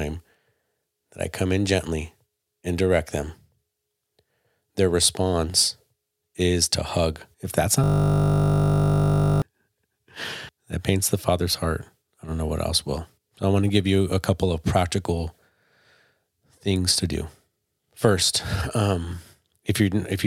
that I come in gently and direct them, their response is to hug. If that's not that paints the Father's heart, I don't know what else will. So I want to give you a couple of practical things to do. First, um, if you if